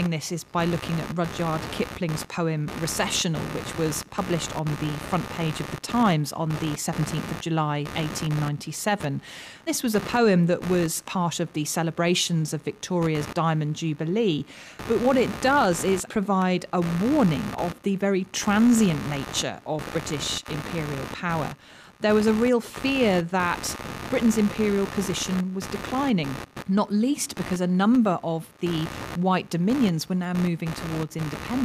this is by looking at Rudyard Kipling's poem Recessional, which was published on the front page of the Times on the 17th of July 1897. This was a poem that was part of the celebrations of Victoria's Diamond Jubilee, but what it does is provide a warning of the very transient nature of British imperial power. There was a real fear that Britain's imperial position was declining not least because a number of the white dominions were now moving towards independence.